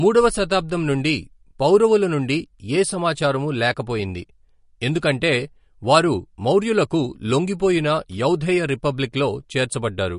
మూడవ శతాబ్దం నుండి పౌరవుల నుండి యే సమాచారమూ లేకపోయింది, ఎందుకంటే వారు మౌర్యులకు లొంగిపోయిన యౌధేయ రిపబ్లిక్లో చేర్చబడ్డారు.